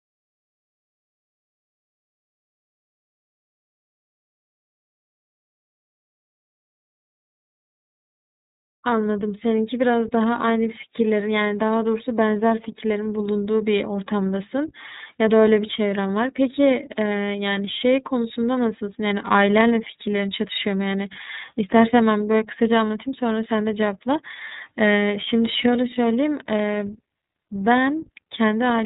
Anladım. Seninki biraz daha aynı fikirlerin yani daha doğrusu benzer fikirlerin bulunduğu bir ortamdasın ya da öyle bir çevren var. Peki e, yani şey konusunda nasılsın? Yani ailenle fikirlerin çatışıyor mu? Yani istersen ben böyle kısaca anlatayım sonra sen de cevapla. E, şimdi şöyle söyleyeyim. e, Ben kendi